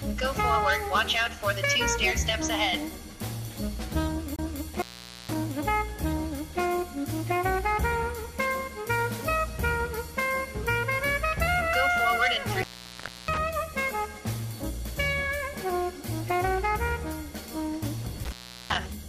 Go forward, watch out for the two stair steps ahead. left.